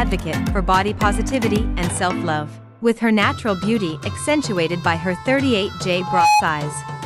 advocate for body positivity and self-love. With her natural beauty accentuated by her 38J bra size,